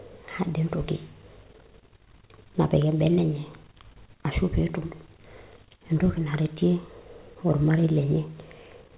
pee etum entoki napik ebene enye, ashu pee etum entoki naretie ormarei